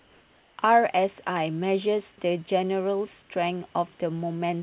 R S I measures the general strength of the momentum